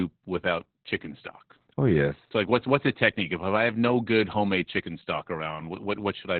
without chicken stock? Oh yes. So like, what's what's a technique? If, I have no good homemade chicken stock around, what, what what should I